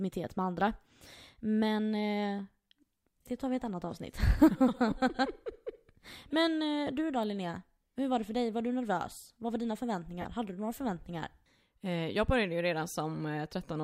intimitet med andra. Men eh, det tar vi ett annat avsnitt. Men eh, du då Linnea? Hur var det för dig? Var du nervös? Vad var dina förväntningar? Hade du några förväntningar? Eh, jag började ju redan som 13-åring